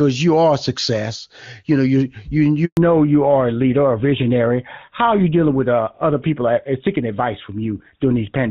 because you are success. You know, you you you know you are a leader or a visionary. How are you dealing with uh, other people seeking advice from you during these